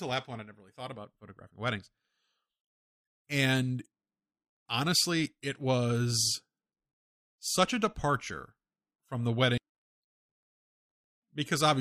that point, I never really thought about photographing weddings. And honestly, it was such a departure from the weddings Because